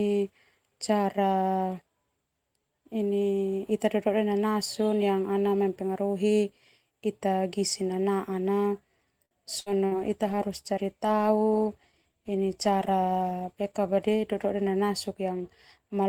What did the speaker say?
cara ita dodoe nanasu yang ana mempengaruhi ita gizi nanaa ita harus cari tau cara dodoe nanasu yang